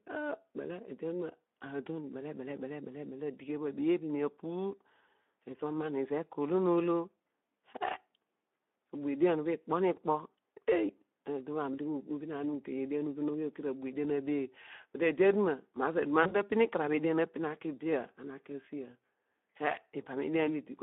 bele a don bele bele bele, adighi obho a beebh omanage akona olo lo lo en, abua adian obho ikponiapo aely, adon ani ubhin ana ma agei adon ani uruani obho keto abra edian aru abeebh, but ode aduma, maar sno adama ta pin ikarabe edian atu, pimalge be aki asi be he, ibam edian olo id,